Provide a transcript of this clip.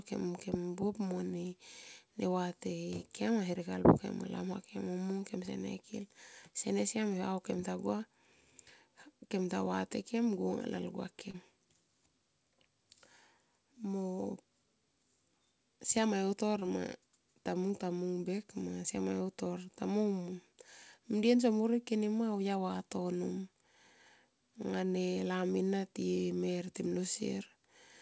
kem buop mone neva te ikem me herek alpukem me lamhuakem anga kemsene kil. Kem ta gua kem va te kem go anga lalgua kem mo siama heutor ma tamung tamung bek ma seme utor. mdien so morik enima auya vatono angane lami na timer timlol sier